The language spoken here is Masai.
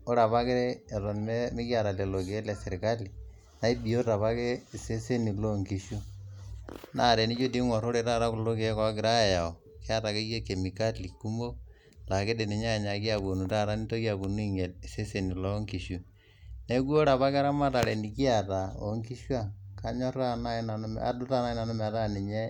ore apake eton mikiata lelo kieek le sirkali naa ibiot iseseni loo nkishu naa tenijo dii aigorr kulo kiek Ogirae ayau keeta akeyie kemikali kumok, laa keidim ninye aanyaki aponu taata nitoki ainyal iseseni loo nkishu, neeku ore apake eramatare nikiata oo nkishu ang naa kanyorraa naai nanu, kadutaa naji nanu etaa ninye